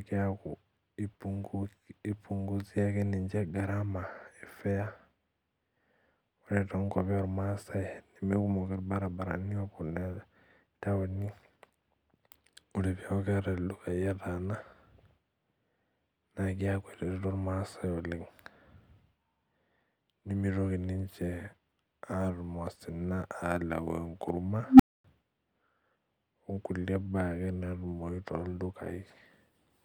aaku kipunguza ninche garama e fare ore tonkwapi ormaasai nemekumok irbaribarani opuo ntauni ore peaku ketii ldukai otaana neakubetereto irmaasai oleng nimitoki ninche alau enkurma onkulie baa ake naatumoi toldukai.